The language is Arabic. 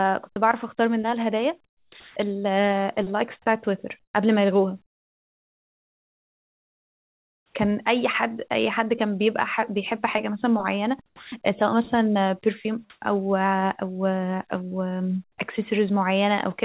ب... كنت بعرف اختار منها الهدايا ال- آه، اللايكس بتاع تويتر قبل ما يلغوها كان اي حد اي حد كان بيبقى ح... بيحب حاجه مثلا معينه آه، سواء مثلا برفيوم او او او اكسسوارز معينه او كده